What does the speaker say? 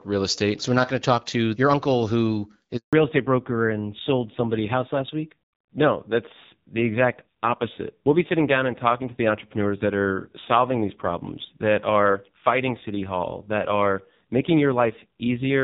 real estate. So we're not going to talk to your uncle who is real estate broker and sold somebody a house last week? No, that's the exact opposite. We'll be sitting down and talking to the entrepreneurs that are solving these problems, that are fighting City Hall, that are making your life easier